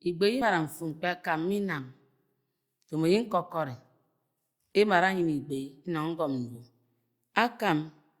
Igbe yẹ m-mara nfu mkpi akam ma inan domo yẹ nkọkori emo ara anyi ni igbe ye nungom nugo akam,